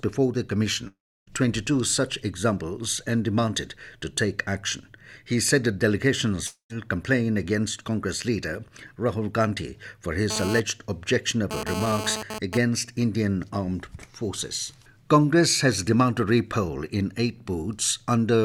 before the Commission 22 such examples and demanded to take action. He said the delegation has filed complaint against Congress leader Rahul Gandhi for his alleged objectionable remarks against Indian armed forces. Congress has demanded repoll in eight booths under